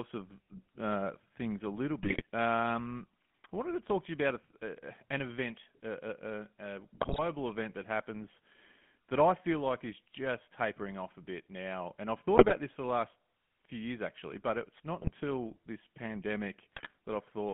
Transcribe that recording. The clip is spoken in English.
of uh, things a little bit. Um, I wanted to talk to you about a, uh, an event, a, a, a, global event that happens that I feel like is just tapering off a bit now. And I've thought about this for the last few years, actually, but it's not until this pandemic that I've thought.